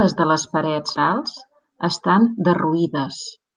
de les parets laterals estan derruïdes.